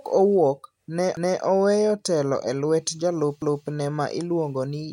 owuok, ne oweyo telo e lwet jalupne ma iluongo ni